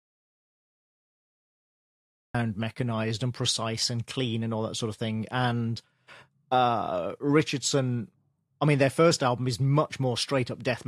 sound mechanized and precise and clean and all that sort of thing. And uh, Richardson I mean, their first album is much more straight up death